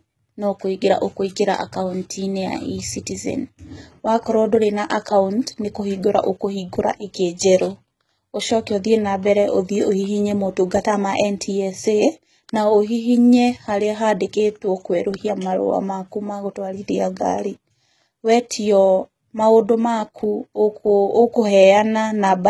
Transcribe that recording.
no kũingĩra ũkũingĩra akaunti-inĩ ya eCitizen, wakorwo ndũrĩ na akaunti, nĩ kũhingũraa ũkũhingũra ĩngĩ njerũ, ũcoke ũthiĩ na mbere ũthiĩ ũhihinye motungata ma NTSA, na ũhihinye harĩa handĩkĩtwo kũerũhia marũa maku ma gũtwarithia ngari, wetio maũndũ maku, ũkũheana namba